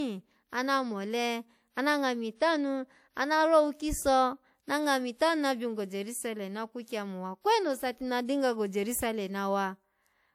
hin, ana mole, ana nga mi tanu ana rowukiso, ana ngami tanu na byun go jerusele na kwikye amiwa, kweno osati na dinga go jerusele na wa